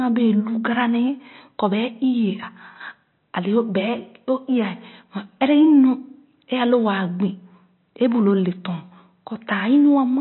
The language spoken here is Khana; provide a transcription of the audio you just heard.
a bee lu garra nee kɔ bue ii-ye a na ale o bao o iiya ɛrɛ inu e a lo waa gbi e bu loo le tɔn kɔ tah inu a ma